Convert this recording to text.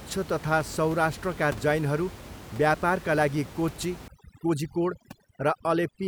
कच्छ तथा सौराष्ट्रका जैनहरू व्यापारका लागि कोच्ची, कोझिकोड र अलेप्पीमा